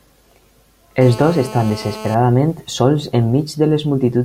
Els dos estan desesperadament sols enmig de les multituds